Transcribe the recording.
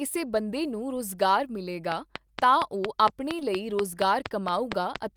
ਕਿਸੇ ਬੰਦੇ ਨੂੰ ਰੁਜ਼ਗਾਰ ਮਿਲੇਗਾ, ਤਾਂ ਉਹ ਆਪਣੇ ਲਈ ਰੁਜ਼ਗਾਰ ਕਮਾਊਗਾ ਅਤੇ